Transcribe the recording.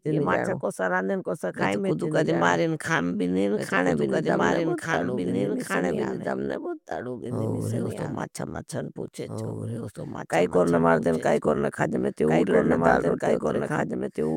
ये माच्चा कोई सारान देन कोई सारान खाई मैं ते नहीं जाणू। मैं तो कुदू कजी मारेन खाम भी नहीं खाने भी नहीं दम नहीं बहुत धाड़ू भी नहीं मैं से नहीं आवें। होरे वो सो माच्चा माच्चान पूछेच्छो। काई कोरना मार देन काई कोरना खाई मैं ते